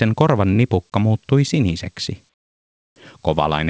korvan nipukka muuttui siniseksi. Kovalainen